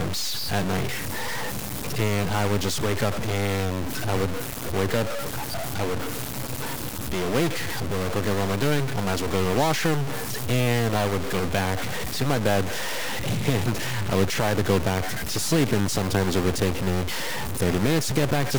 times at night and I would just wake up and I would wake up. I would be awake. I'd be like, okay, what am I doing? I might as well go to the washroom. And I would go back to my bed and I would try to go back to sleep. And sometimes it would take me 30 minutes to get back to